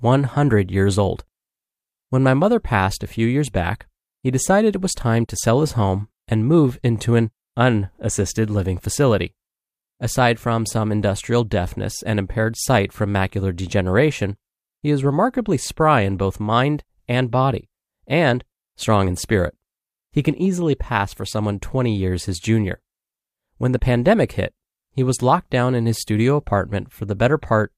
100 years old. When my mother passed a few years back, he decided it was time to sell his home and move into an unassisted living facility. Aside from some industrial deafness and impaired sight from macular degeneration, he is remarkably spry in both mind and body, and strong in spirit. He can easily pass for someone 20 years his junior. When the pandemic hit, he was locked down in his studio apartment for the better part